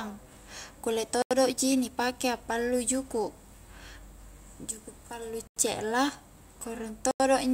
kulle todo ji ni pake a'pallu juku', juku' pallu ce'la korong todo